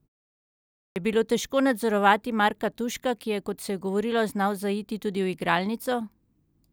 Je bilo težko nadzorovati Marka Tuška, ki je, kot se je govorilo, znal zaiti tudi v igralnico?